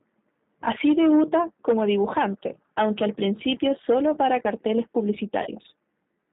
Así debuta como dibujante, aunque al principio solo para carteles publicitarios.